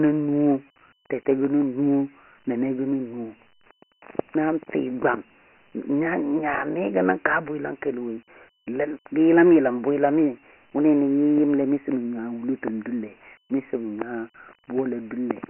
nə nuwo tɛtɛgɔ nən nuwo nɛnɛgɔ nən nuwo, nan fɨ, gwam nan nya miɨ gənɔ kaa bwɨlangkel woi lal gɔ yəlam yəlam bwelamɨ wʊni nə yɨ yəmle miso mə nya wulotəm dullei, miso mə nya bola dullei